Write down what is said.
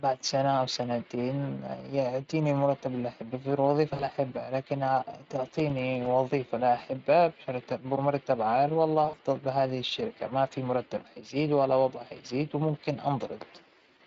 من محل ثانى بختارالوظيفة بحبها، لكن لو أنى بعتمد بشكل أساسى على هاى الوظيفة راح أختار طبعا الراتب الأعلى.